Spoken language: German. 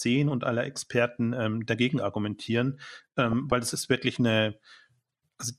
sehen und aller Experten ähm, dagegen argumentieren, ähm, weil das ist wirklich eine, also